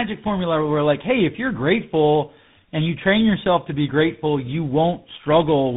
magic formula where we're like, hey, if you're grateful and you train yourself to be grateful, you won't struggle